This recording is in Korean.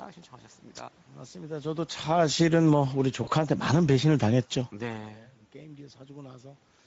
신청하셨습니다. 맞습니다. 저도 사실은 뭐 우리 조카한테 많은 배신을 당했죠. 네. 네. 게임기를 사주고 나서